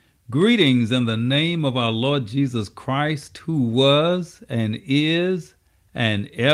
Greetings in the name of our Lord Jesus Christ, who was and is and ever